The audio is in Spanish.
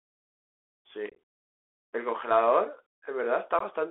Sí. El congelador, en verdad, está bastante